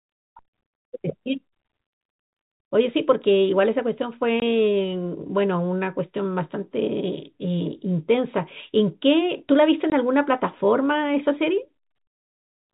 Sí. Oye, sí, porque igual esa cuestión fue, bueno, una cuestión bastante eh, intensa. ¿En qué? ¿Tú la viste en alguna plataforma esa serie?